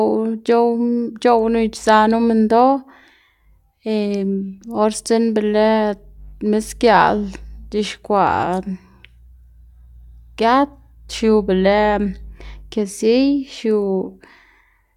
c̲h̲ow- c̲h̲oꞌwnu izanu minndoꞌ, or sdzinn be lë misgiaꞌl c̲h̲ixkwaꞌ giat xiu be lë kesiy xiu